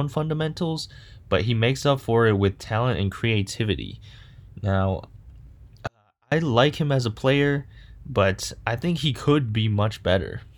fundamentals, but he makes up for it with talent and creativity. Now, I like him as a player, but I think he could be much better.